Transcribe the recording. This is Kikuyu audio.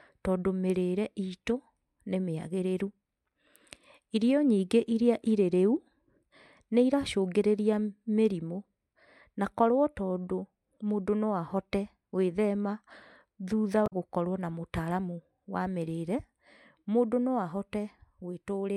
tondũ mĩrĩre itũ nĩ mĩagĩrĩru. Irio nyingĩ iria irĩ rĩu, nĩiracũngĩrĩria mĩrimũ, na korwo tondũ mũndũ no ahote gwĩthema thuutha gũkorwo na mũtaaramu wa mĩrĩre, mũndũ no ahote gwĩtũrĩra